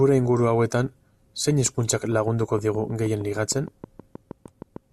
Gure inguru hauetan, zein hizkuntzak lagunduko digu gehien ligatzen?